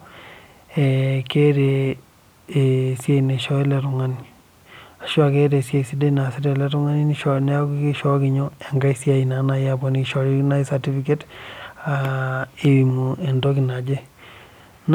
keeta esiai naishoo ele tung'ani ashu keeta esiai sidai nataasa ele tung'ani neeku kiahoki enkae siai aponiki ashu eishoki naaji certificate eyimu entoki naaje